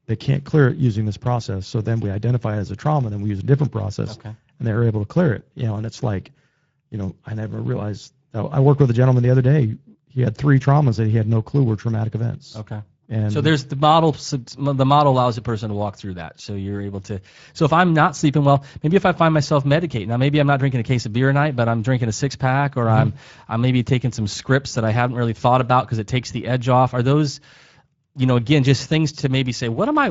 they can't clear it using this process. So then we identify it as a trauma. Then we use a different process okay. and they're able to clear it, you know, and it's like, you know, I never realized that I worked with a gentleman the other day. He had three traumas that he had no clue were traumatic events. Okay. And so there's the model. The model allows a person to walk through that. So you're able to. So if I'm not sleeping well, maybe if I find myself medicating. Now maybe I'm not drinking a case of beer a night, but I'm drinking a six pack, or mm-hmm. I'm I'm maybe taking some scripts that I haven't really thought about because it takes the edge off. Are those, you know, again, just things to maybe say, what am I?